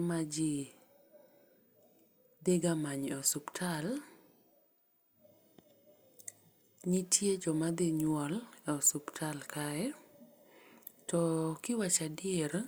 ma ji dhi ga manyo osuptal, nitie joma dhi nyuol e osuptal kae to kiwach adier